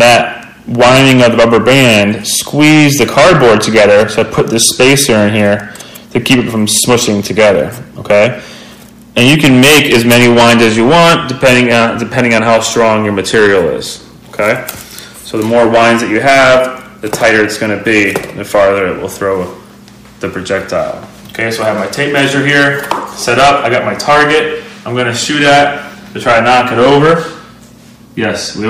that winding of the rubber band squeezed the cardboard together, so I put this spacer in here to keep it from smushing together, okay? And you can make as many winds as you want, depending on, depending on how strong your material is, okay? So the more winds that you have, the tighter it's gonna be, the farther it will throw the projectile. Okay, so I have my tape measure here set up. I got my target I'm gonna shoot at to try to knock it over. Yes, we